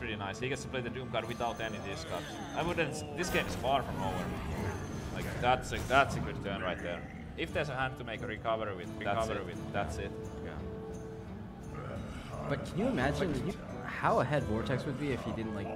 pretty nice. He gets to play the Doomguard without any discards. I wouldn't. This game is far from over. Like that's a that's a good turn right there. If there's a hand to make a recovery with, that's it. But can you imagine how ahead Vortex would be if he didn't like